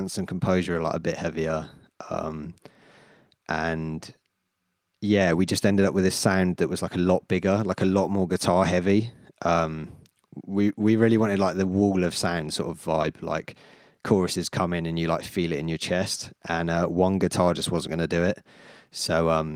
and Composure are like a bit heavier. Um, and yeah, we just ended up with this sound that was like a lot bigger, like a lot more guitar heavy. Um, we we really wanted like the wall of sound sort of vibe, like choruses come in and you like feel it in your chest. And uh, one guitar just wasn't going to do it, so um,